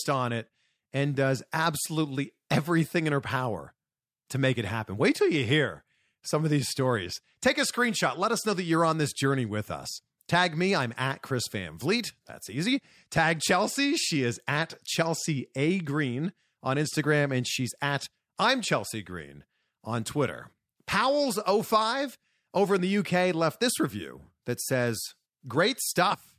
on it and does absolutely everything in her power to make it happen. Wait till you hear some of these stories. Take a screenshot. Let us know that you're on this journey with us. Tag me, I'm at Chris Van Vliet. That's easy. Tag Chelsea, she is at Chelsea A Green on Instagram, and she's at I'm Chelsea Green on Twitter. Powell's05 over in the UK left this review that says, Great stuff